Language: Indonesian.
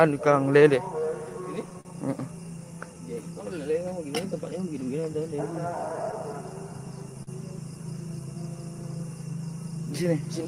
Anu kang lele. Ini? Uh -uh mau gimana tempatnya begini-begini ada di sini di sini